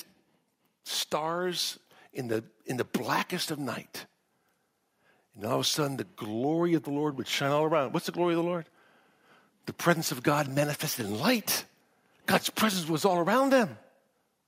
stars in the, in the blackest of night. And all of a sudden, the glory of the Lord would shine all around. What's the glory of the Lord? The presence of God manifested in light. God's presence was all around them.